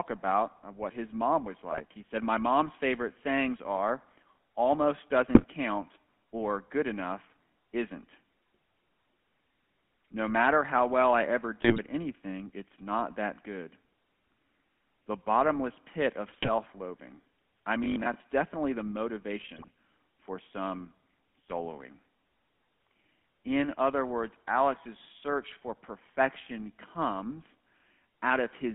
about uh, what his mom was like. He said, My mom's favorite sayings are almost doesn't count or good enough isn't. No matter how well I ever do at anything, it's not that good. The bottomless pit of self loathing. I mean, that's definitely the motivation for some soloing. In other words, Alex's search for perfection comes out of his